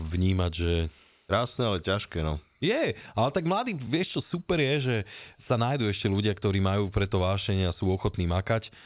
vnímať, že Krásne, ale ťažké, no. Je, ale tak mladý, vieš čo super je, že sa nájdú ešte ľudia, ktorí majú preto vášenie a sú ochotní makať